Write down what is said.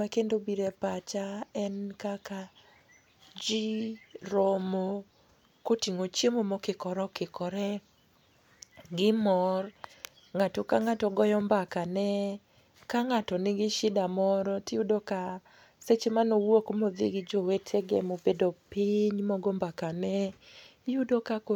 kendo biro e pacha en kaka, ji romo koting'o chiemo ma okikore okikore. Gimor. Ng'ato ka ng'ato goyo mbakane. Ka ng'ato nigi shida moro tiyudo ka seche mane owuok ma odhi gi jowetene ma obedo piny, ma ogoyo mbaka ne. Iyudo ka